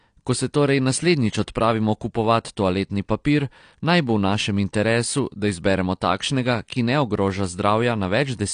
Ko se torej naslednjič odpravimo kupovat toaletni papir, naj bo v našem interesu, da izberemo takšnega, ki ne ogroža zdravja na več